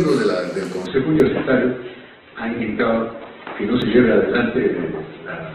del Consejo Universitario ha indicado que no se lleve adelante